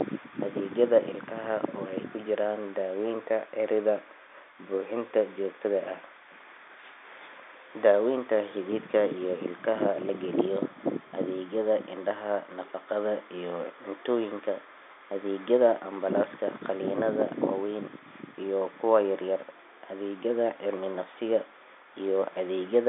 adeegyada ilkaha oo ay ku jiraan daaweynta ciridka, buuxinta joogtada ah, daaweynta xididka, iyo ilkaha la geliyo, adeegyada indhaha, nafaqada iyo cuntooyinka, adeegyada ambalaaska, qalliinnada waaweyn iyo kuwa yaryar, adeegyada cilmi-nafsiga, iyo adeegyada